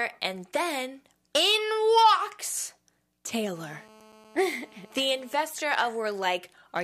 And then in walks Taylor. the investor of we're like, "Are